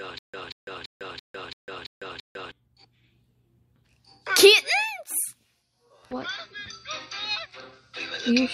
Kittens? What? Are you